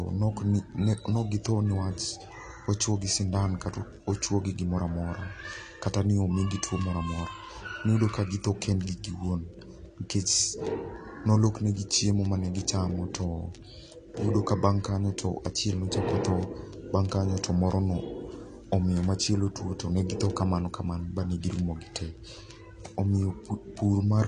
ne ok githo niwach ochuo gi sindan kata ni ochuogi gimoro amora kata ni omigi tuo moro amora. Iyudo ka githo kendgi giwuon nikech nolok nigi chiemo mane gichamo to iyudo ka bang' kanyo to achiel ochako tho, to machielo ochako omiyo morono omiyo machielo tuo. To ne githo kamano ma girumo tee. Omiyo pur